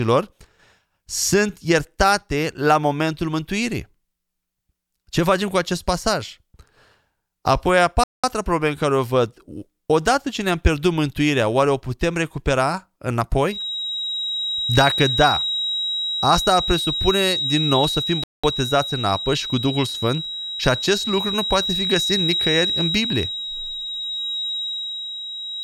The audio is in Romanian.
sunt iertate la momentul mântuirii. Ce facem cu acest pasaj? Apoi a patra problemă care o văd, odată ce ne-am pierdut mântuirea, oare o putem recupera înapoi? Dacă da, asta ar presupune din nou să fim botezați în apă și cu Duhul Sfânt și acest lucru nu poate fi găsit nicăieri în Biblie. Asta